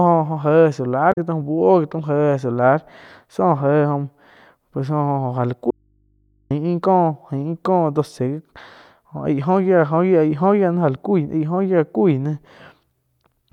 jo oh jé celular gi taum buoh gi taum jé celular zóh jé oh pues jo-jo áh la cui aih ain cóh-ain có doce oh aig oh giáh-oh giáh nain ja la cui ná oh giáh kui náh